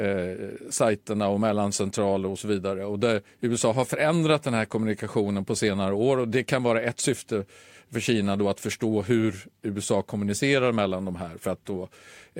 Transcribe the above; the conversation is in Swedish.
eh, sajterna och mellan centraler och så vidare. Och där USA har förändrat den här kommunikationen på senare år och det kan vara ett syfte för Kina då att förstå hur USA kommunicerar mellan de här för att då